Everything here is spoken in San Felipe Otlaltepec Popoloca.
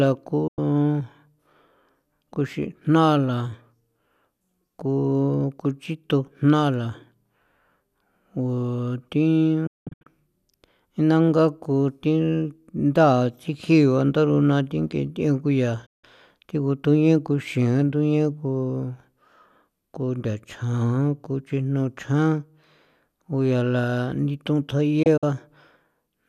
la ku kuxijnala ku kuchitujnala ku thi nangaa kon thi nda tsiji ba nda rona thi thiango yaa thigu tu yee kuchian tuyee ku kunthachjaan kuchijnachjaan kuyala ndithon thjayee ba